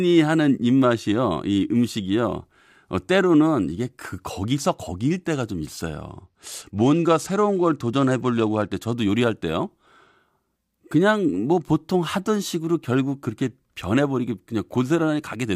하는 입맛이요. 이 음식이요. 어, 때로는 이게 그 거기서 거기일 때가 좀 있어요. 뭔가 새로운 걸 도전해 보려고 할 때 저도 요리할 때요. 그냥 뭐 보통 하던 식으로 결국 그렇게 변해버리게 그냥 고스란히 가게